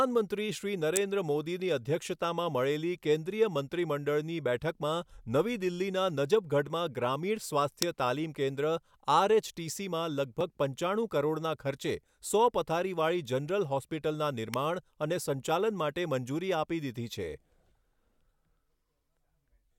પ્રધાનમંત્રી શ્રી નરેન્દ્ર મોદીની અધ્યક્ષતામાં મળેલી કેન્દ્રીય મંત્રીમંડળની બેઠકમાં નવી દિલ્હીના નજફગઢમાં ગ્રામીણ સ્વાસ્થ્ય તાલીમ કેન્દ્ર આરએચટીસીમાં લગભગ પંચાણું કરોડના ખર્ચે સો પથારીવાળી જનરલ હોસ્પિટલના નિર્માણ અને સંચાલન માટે મંજૂરી આપી દીધી છે.